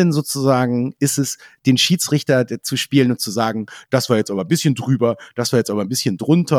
sozusagen ist es, den Schiedsrichter äh, zu spielen und zu sagen, das war jetzt aber ein bisschen drüber, das war jetzt aber ein bisschen drunter,